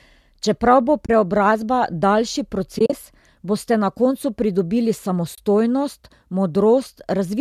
Čeprav bo preobrazba daljši proces, boste na koncu pridobili samostojnost, modrost, razvili